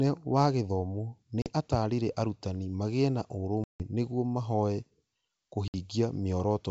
wa gĩthomo nĩ atarire arutani magĩe na ũrũmwe nĩguo mahoye kũhingia mĩoroto